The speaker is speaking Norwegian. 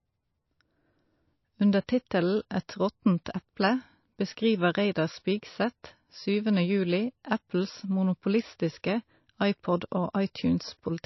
Under tittelen "Et råttent eple" beskriver Reidar Spigseth 7. juli Apples monopolistiske iPod- og iTunes-politikk.